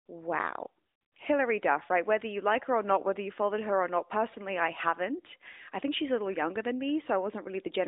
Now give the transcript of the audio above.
wow. Hilary Duff, right? Whether you like her or not, whether you followed her or not, personally, I haven't. I think she's a little younger than me, so I wasn't really the